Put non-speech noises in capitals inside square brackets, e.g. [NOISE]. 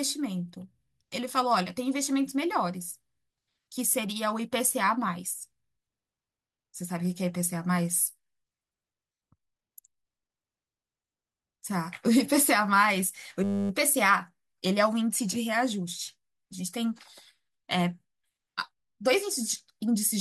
investimento. Ele falou, olha, tem investimentos melhores, que seria o IPCA+. Você sabe o que é IPCA+. Tá. [LAUGHS] O IPCA mais, o IPCA, ele é um índice de reajuste. A gente tem é, dois índices de, índices